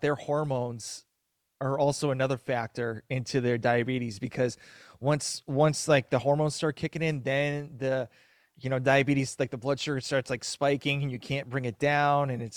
their hormones are also another factor into their diabetes because once once like the hormones start kicking in, then the you know diabetes like the blood sugar starts like spiking and you can't bring it down and it's